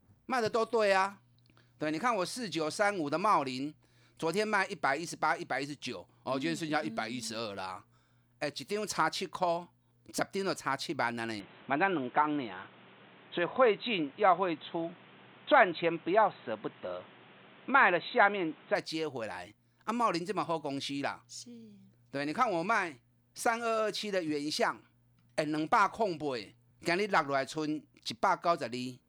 卖的都对啊，对，你看我四九三五的茂林，昨天卖一百一十八、一百一十九，哦，今天剩下一百一十二啦，哎，一张差七块，十张都差七万了呢，满才两公呢。所以会进要会出，赚钱不要舍不得，卖了下面再接回来，啊，茂林这么好公司啦，是，对，你看我卖三二二七的原相，哎，两百空倍，今日落来剩一百九十二。